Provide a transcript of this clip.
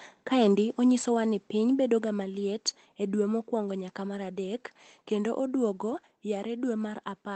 Kendi, onyisowa ni piny bedo ga maliet e dwe mokwongo nyaka mar adek, kendo oduogo yare dwe mar apar